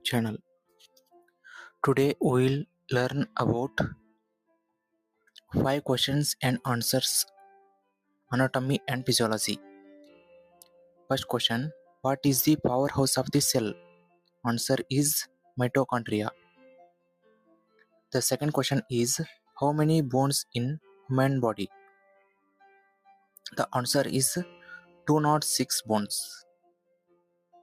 channel. Today we'll learn about 5 questions and answers anatomy and physiology. First question What is the powerhouse of the cell? Answer is mitochondria. The second question is How many bones in human body? The answer is 206 bones.